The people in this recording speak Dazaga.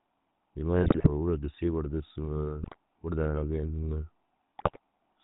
Jemena duro ôwura disii gor duusu. Wurda niraã gii duussu.